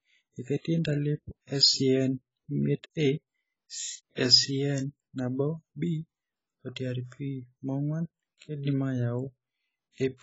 ketii intalip eSCNimietA, SCNnaboB oTRPMong'uan keidim aayau